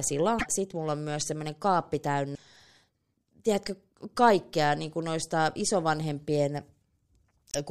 lankoja, sit mulla on myös semmoinen kaappi täynnä, tiedätkö, kaikkea niin kuin noista isovanhempien eh, kun